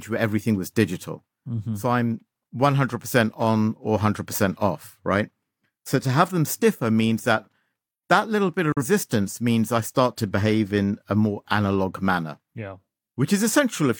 where everything was digital. Mm-hmm. So I'm 100% on or 100% off, right? So to have them stiffer means that that little bit of resistance means I start to behave in a more analog manner. Yeah. Which is essential if